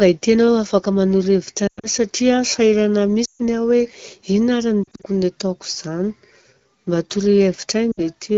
angaity anao afaka manoro hevitra anahy satria sahirana mintsiny iaho hoe inona ary ny tokony hataoko izany, mba atoroy hevitra agny angaity